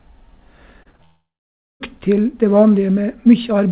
brukt til det vanlige med mye